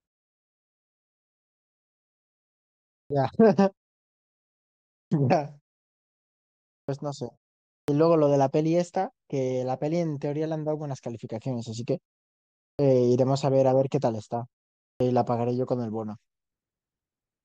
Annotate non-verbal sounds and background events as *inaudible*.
ya, *laughs* ya, pues no sé. Y luego lo de la peli esta, que la peli en teoría le han dado buenas calificaciones, así que eh, iremos a ver a ver qué tal está. Eh, la pagaré yo con el bono.